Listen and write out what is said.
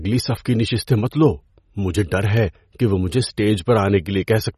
اگلی صف کی نشستیں مت لو۔ مجھے ڈر ہے کہ وہ مجھے اسٹیج پر آنے کے لیے کہہ سکتا